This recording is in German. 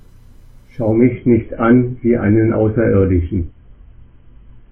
Schau mich nicht an wie einen Außerirdischen!